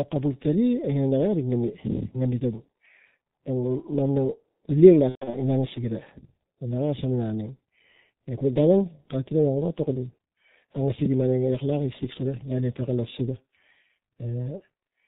kapul tari e ina nak kara kara ngeni tang tang mamana lakek tara ina e nakara sai minang auneng. E matan gan ang ga tokon angasik ima ekeng e kak sevis gura lo siva e.